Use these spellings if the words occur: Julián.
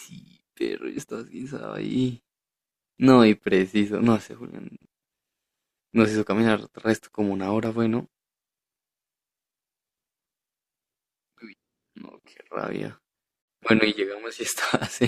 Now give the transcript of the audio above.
sí, perro, yo estaba guinzado ahí. No, y preciso. No sé, Julián. Nos hizo caminar resto como una hora, bueno. No, qué rabia. Bueno, y llegamos y estaba